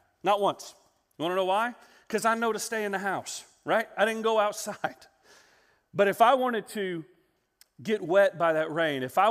not once. You wanna know why? Because I know to stay in the house, right? I didn't go outside. But if I wanted to get wet by that rain, if I